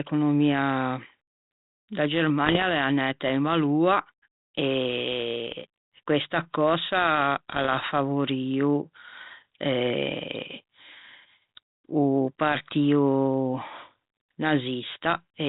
l'economia da Germania a l'é anæta in maloa e questa cösa a l'à favorio o Partio Nazista